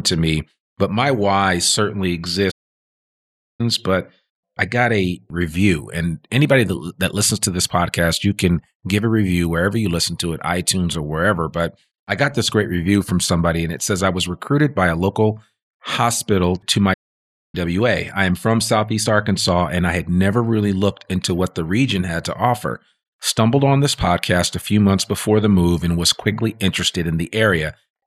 to me. But my why certainly exists reasons. But I got a review, and anybody that, that listens to this podcast, you can give a review wherever you listen to it, iTunes or wherever. But I got this great review from somebody, and it says, I was recruited by a local hospital to my NWA. I am from Southeast Arkansas, and I had never really looked into what the region had to offer stumbled on this podcast a few months before the move and was quickly interested in the area